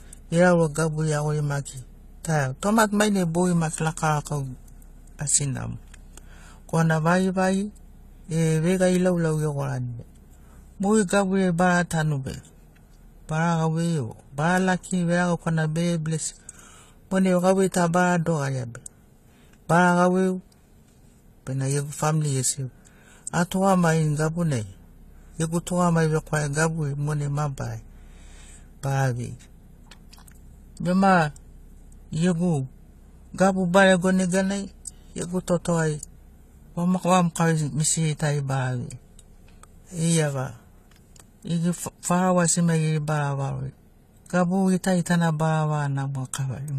gera ura gaburi iagori maki tara toma mainai bogi lakaulakau asi namo korana vagivagi e veiga ilauilau egorani mogeri gaburiai bara tanu be bara gauvei o bara laki veregaukana na bere blesigu monai gauvei ta bara dogaria be bara gauvei bena gegu famly gesi atugamagini gabunai gegu tugamagi vekwaragi gaburi monai mabarari bara vei bema gegu gabu barego neganai gegu totogai vamoka vamoka misiri tari bara vei eiava ini faraoasi maigeri bara varo gabu gitagitana bara vaga namoa kavana